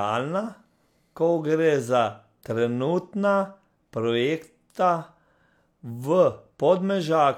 realna, ko gre za trenutna projekta v Podmežakli